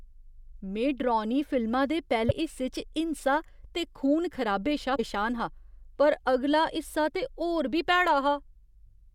में डरौनी फिल्मा दे पैह्ले हिस्से च हिंसा ते खून खराबे शा परेशान हा, पर अगला हिस्सा ते होर बी भैड़ा हा।